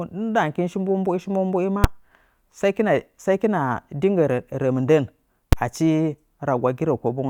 indɨɗangəkin shi mbom mbommboe maa sai hɨkina asi hɨkina dinggə rə mɨndən achi ragwagi rə kobongon